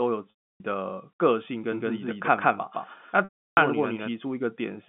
都有自的个性跟自己的看法。那如果你能提出一个点